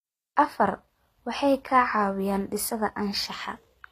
Afar, waxay ka caawiyaan dhisidda anshaxa.